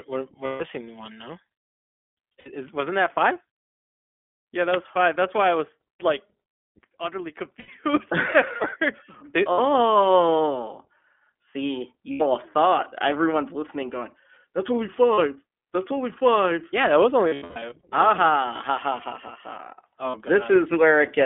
we're we're missing one, no? Is, is, wasn't that five? Yeah, that was five. That's why I was like utterly confused at first. oh, see, you all thought everyone's listening, going, "That's only five. That's only five. Yeah, that was only five. Aha, ah, ha, ha, ha, ha, ha. Oh, God. This is where it